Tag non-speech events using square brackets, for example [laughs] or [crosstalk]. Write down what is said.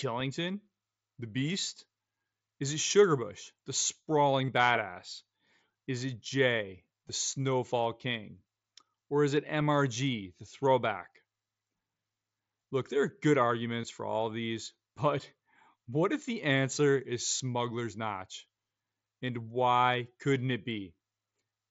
Killington, the beast? Is it Sugarbush, the sprawling badass? Is it Jay, the snowfall king? Or is it MRG, the throwback? Look, there are good arguments for all of these, [laughs] but what if the answer is Smuggler's Notch? And why couldn't it be?